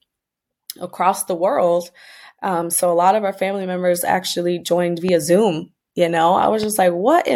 across the world. Um, so a lot of our family members actually joined via Zoom. You know, I was just like, what in